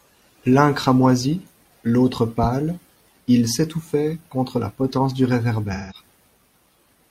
L'un cramoisi, l'autre pâle, il s'étouffaient contre la potence du réverbère.